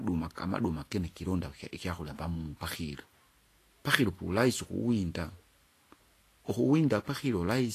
kama duma kene kilunda ikya- ikyakurya pamu pakilo. Pakilo polaisi ukuwinda, ukuwinda pakilo rahisi